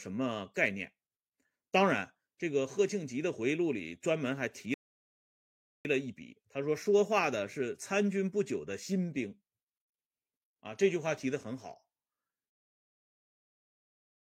什么概念。当然，这个贺庆吉的回忆录里专门还提了一笔，他说说话的是参军不久的新兵，啊，这句话提的很好。因为新兵他不知道